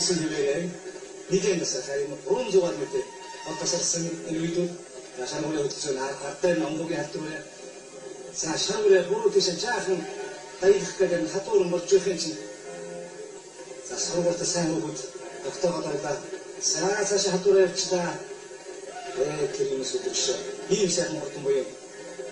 хэвээрээ нэгэн насаа харин 300 гаар мэтэр хот тасарсан энэ үед бол шар үрээ хөтөлсөн ардтай нь онгогийн хат дүүрээ За шар үрээр бүрүү тийшээ жаахан даялах гэдэг нь хатуур мөрж ихэн чинь. За сургуультай сайн хүүхэд тогтоогоод орлаа. За цаашаа хатуураа явчлаа. Ээ тэр юм сүдэрч. Ийм сайхан хурдан буюу.